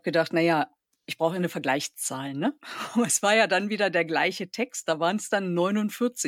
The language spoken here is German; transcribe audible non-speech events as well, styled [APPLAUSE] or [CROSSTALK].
gedacht, naja, ich brauche eine Vergleichszahl, ne? [LAUGHS] Aber es war ja dann wieder der gleiche Text, da waren es dann 49